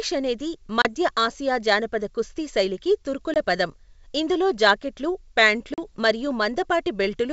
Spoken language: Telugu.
అనేది మధ్య ఆసియా జానపద కుస్తీ శైలికి తుర్కుల పదం, ఇందులో జాకెట్లు, ప్యాంట్లు మరియు మందపాటి బెల్టులు